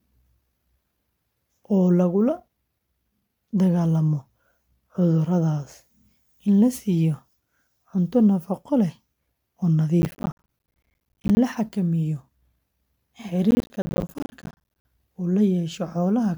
oo lagula dagaallamo cudurradaas, in la siiyo cunto nafaqo leh oo nadiif ah, in la xakameeyo xiriirka doofaarka uu la yeesho xoolaha